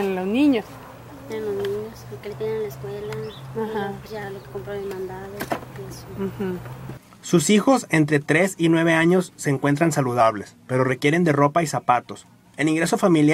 ¿En los niños? En los niños, el que le piden en la escuela, Ajá. Pues, ya lo que compran en mandado, Sus hijos entre 3 y 9 años se encuentran saludables, pero requieren de ropa y zapatos. El ingreso familiar